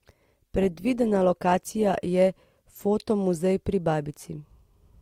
Predvidena lokacija je Fotomuzej pri babici.